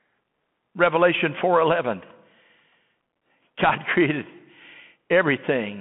Revelation 4:11 God created everything